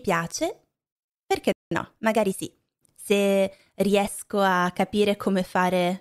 piace, perché no? Magari sì. Se riesco a capire come fare